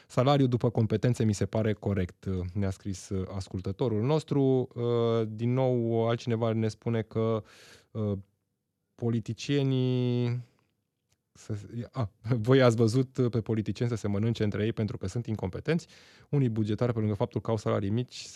salariu după competențe mi se pare corect, uh, ne-a scris scris uh, ascultătorul nostru. Uh, din nou, altcineva ne spune că uh, politicienii să, a, ah, voi ați văzut pe politicieni să se mănânce între ei pentru că sunt incompetenți. Unii bugetari, pe lângă faptul că au salarii mici, se